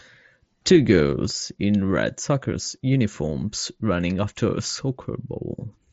Two girls in red soccer uniforms running after a soccer ball.